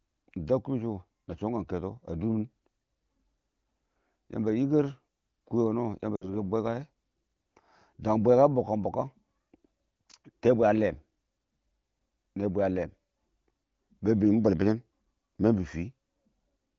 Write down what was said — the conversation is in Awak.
ba daɔ kumɪ shʊ ba chʊm kwan kɛtɔ a dʊ mɪn yamba a yiker kuwe yamba yiker bwakayɛ da bwɛyayɛ bɪ bɔkkang bɔkkan nebwe a lem teebwe a len ba bibyi mɪn bwɛl bisshin ma yimbɔ fɪ